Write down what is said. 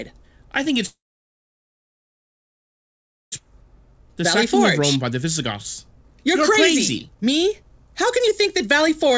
I think it's The Valley sacking Forge. of Rome by the Visigoths. You're, You're crazy. crazy. Me? How can you think that Valley Forge